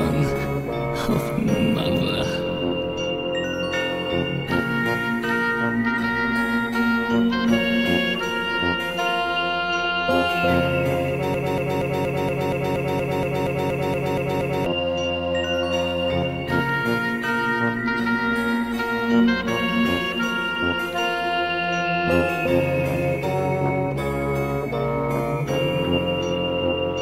Maybe